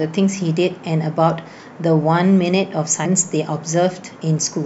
the things he did and about The One minute of silence they observed in school